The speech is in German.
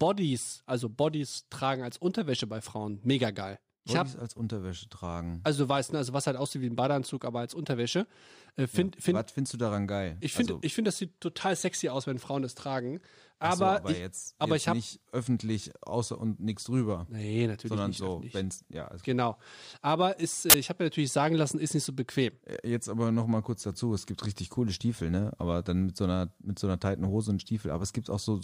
Bodies, also Bodies tragen als Unterwäsche bei Frauen, mega geil. Ich habe als Unterwäsche tragen. Also du weißt, also was halt aussieht wie ein Badeanzug, aber als Unterwäsche. Äh, find, ja. find, was findest du daran geil? Ich finde, also, ich finde, das sieht total sexy aus, wenn Frauen das tragen. Aber, so, aber ich, jetzt, aber jetzt ich hab, nicht öffentlich außer und nichts drüber. Nee, natürlich sondern nicht. Sondern so, wenn es ja. Also genau. Aber ist, äh, ich habe mir natürlich sagen lassen, ist nicht so bequem. Äh, jetzt aber noch mal kurz dazu: Es gibt richtig coole Stiefel, ne? Aber dann mit so einer mit so einer tighten Hose und Stiefel. Aber es gibt auch so so